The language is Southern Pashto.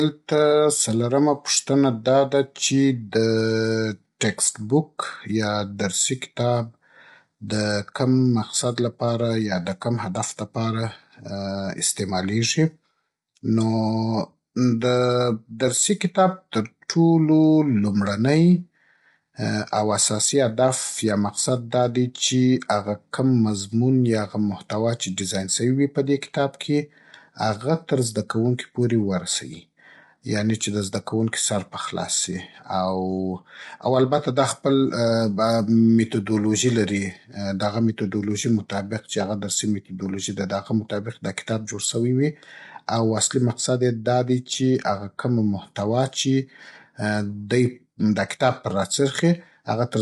دلته څلرمه پوښتنه دا ده چې د ټېکسټ بوک يا درسي کتاب د کم مقصد لپاره يا د کم هدف د پاره اېستېمالېږي. نو د درسي کتاب تر ټولو لومړنی او اساسي ادف يا مقصد دا دی چې، اغه کم مضمون يا اغه موحتوا چې ډيزاين سوې وي په دې کتاب کې، اغه تر زده کوونکي پورې ورسوي - یانې چې د زده کوونکي سر په خلاص سي؛ او او البته دا خپل ميتودولوژي لري. د اغه ميتودولوژي مطابق چې اغه درسي ميتودولوژي ده د اغه مطابق دا کتاب جوړ سوی وي، او اصلي مقصد يې دا دی چې اغه کمه موحتوا چې دی دا کتاب پر راڅرخي، اغه تر